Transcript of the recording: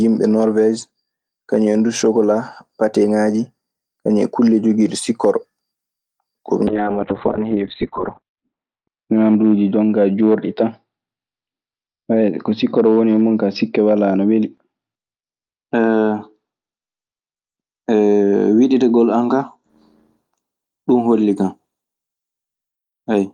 yimɓe norwees, kañun en duu sokkolaa, pateŋaaji, kañun e kulle jogiiɗe sikkoro. Ko ɓe ñaamata fuu ana heewi sikkoro. Ñaanduuji jon kaa joorɗi tan. Ko sikkoro woni e mun kaa sikke walaa ana weli. wiɗitagol an ka, ɗun holli kan, ayo.